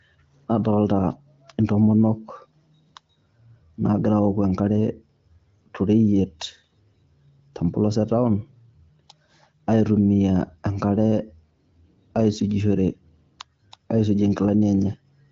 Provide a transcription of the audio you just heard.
nadolta intomonok nagira aoku enkare toreyiet tempolos etaon, aitumia enkare aisujushore aisuje nkilani enye.